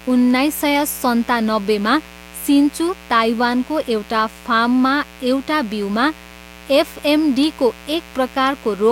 उन्नाइस सय सन्तानब्बेमा, सिन्चु, ताइवानको एउटा फार्ममा एउटा बिउमा एफएमडीको एक प्रकारको